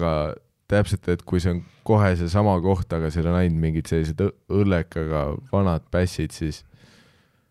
täpselt, et kui see on kohe seesama koht, aga seal on ainult mingid sellised õllekaga vanad pässid, siis